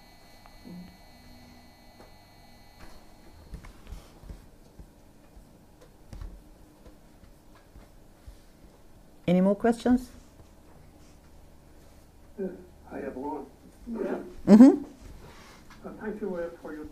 Any more questions? Uh, I have one. Yeah. Mm -hmm. Uh, thank you uh, for your